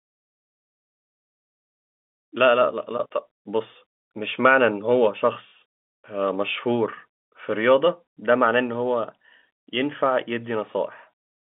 لا لا لا لا طب بص مش معنى ان هو شخص آه، مشهور في رياضه ده معناه ان هو ينفع يدي نصائح